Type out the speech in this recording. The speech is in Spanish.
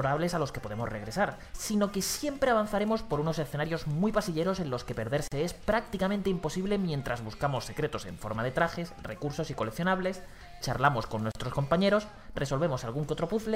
explorables a los que podemos regresar, sino que siempre avanzaremos por unos escenarios muy pasilleros en los que perderse es prácticamente imposible mientras buscamos secretos en forma de trajes, recursos y coleccionables, charlamos con nuestros compañeros, resolvemos algún que otro puzzle,